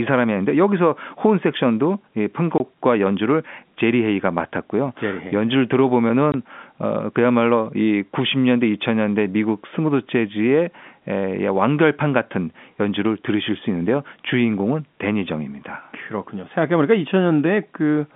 사람이 아닌데 여기서 혼 섹션도 이 편곡과 연주를 제리 헤이가 맡았고요. 제리 헤이. 연주를 들어보면은 어 그야말로 이 90년대 2000년대 미국 스무드 재즈의 에, 완결판 예, 같은 연주를 들으실 수 있는데요. 주인공은 데니정입니다. 그렇군요. 생각해보니까 2000년대 그